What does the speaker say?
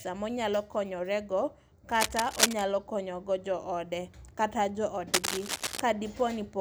ma be nyalo konyorego kata joodgi kadipo nipok